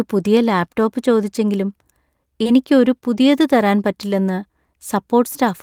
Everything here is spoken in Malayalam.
പുതിയ ലാപ് ടോപ് ചോദിച്ചെങ്കിലും എനിക്ക് ഒരു പുതിയത് തരാൻ പറ്റില്ലെന്നു സപ്പോർട്ട് സ്റ്റാഫ്